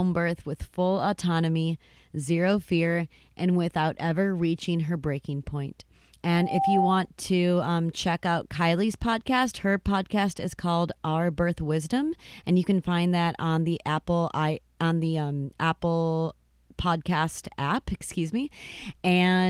birth with full autonomy, zero fear, and without ever reaching her breaking point. And if you want to um, check out Kylie's podcast, her podcast is called Our Birth Wisdom, and you can find that on the Apple i on the um, Apple podcast app, excuse me. And